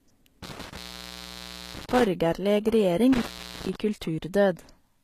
Borgarleg regjering kulturdød.